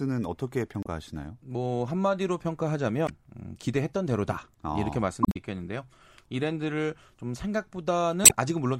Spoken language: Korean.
어떻게 평가하시나요? 뭐 한마디로 평가하자면 음, 기대했던 대로다 아. 이렇게 말씀드릴 있겠는데요. 이랜드를 좀 생각보다는 아직은 물론